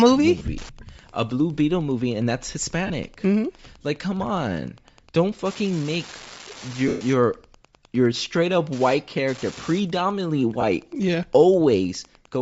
movie. movie. A Blue Beetle movie and that's Hispanic. Mm-hmm. Like come on. Don't fucking make your your your straight up white character, predominantly white, yeah, always go